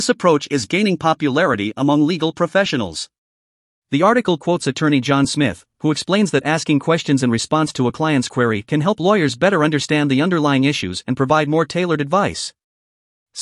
approach is gaining popularity among legal professionals. The article quotes attorney John Smith, who explains that asking questions in response to a client's query can help lawyers better understand the underlying issues and provide more tailored advice.